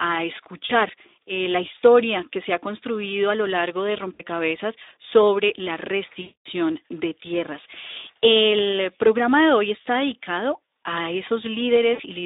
a escuchar eh, la historia que se ha construido a lo largo de Rompecabezas sobre la restitución de tierras. El programa de hoy está dedicado a esos líderes y